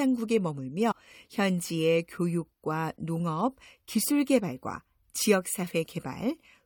머물며 현지의 교육과 농업, 기술 개발과 지역사회 개발,